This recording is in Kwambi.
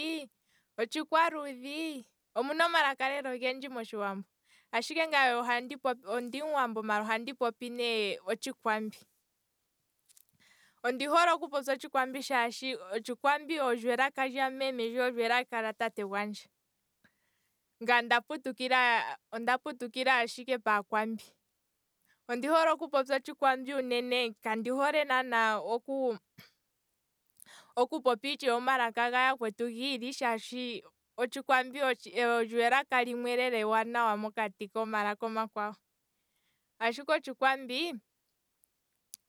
otshikwaluudhi, omuna lela omalaka ogendji motshiwambo, ashike ngaye ondi muwambo maala ohandi popi ne otshikwambi, ondi hole oku popya otshikwambi shaashi olyo elaka lya meme lyo elaka lya tate gwandje, ngaa nda putukila nda putukila paakwambi, ondi hole okupopya otshikwambi uunene kandi hole nande oku popya omalaka gamwe giili, shaashi otshikwambi olyo elaka limwe lela ewanawa mokati komalaka omakwawo, ashike otshikwambi.